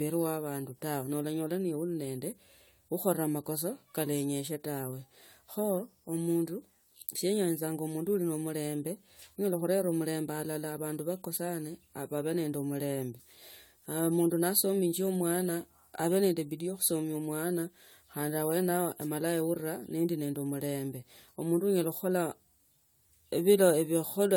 imbeli wa abandu taa olanyola nibe uli nende wa khuichola mkosa. Kakhusinyisie tawe kho ise nyanzanga mundu ole nende mulimbe onyala khumla muriembe alala abandu bakosane babe nende nnulembe aah mundu ne asomishe abana abee nende bidii ya khusomesia mwana khandu abee neuriranga ali nende mulembe o mundu onyala khuikhola ibele